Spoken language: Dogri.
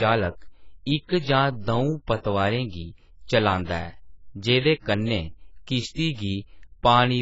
इक जां द'ऊं पतवारें गी चलांदा ऐ, जेह्दे कन्नै किश्ती गी पानी